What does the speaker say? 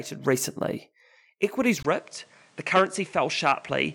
recently. Equities ripped, the currency fell sharply,